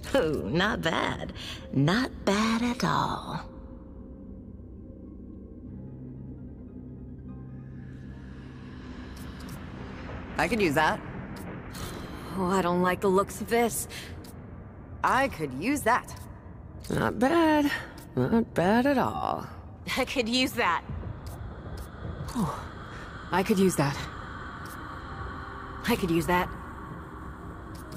Oh, not bad. Not bad at all. I could use that. Oh, I don't like the looks of this. I could use that. Not bad. Not bad at all. I could use that. Oh, I could use that. I could use that.